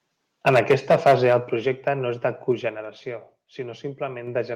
En aquesta fase, el Projecte no és de cogeneració, sinó simplement de